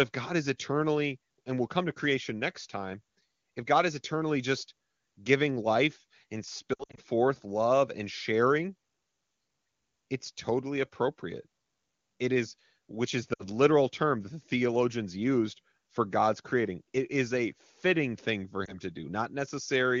if God is eternally, and we'll come to creation next time, if God is eternally just giving life and spilling forth love and sharing, it's totally appropriate. It is, which is the literal term that the theologians used for God's creating. It is a fitting thing for to do, not necessary,